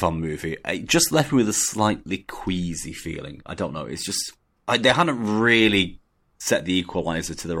fun movie. It just left me with a slightly queasy feeling. I don't know. It's just I, they hadn't really set the equalizer to the